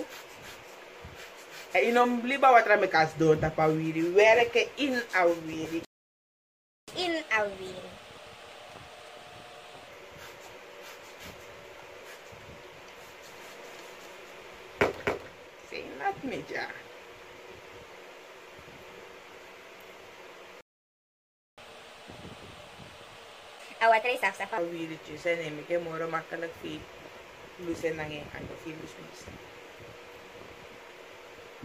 Eh, en inom liba wat er kas dood op awiri. Werken in awiri, in awiri. में जा awatra isaf-safa wir ju sa ne mi ke moro makalak fi lusen nange ang fi lus-lusen.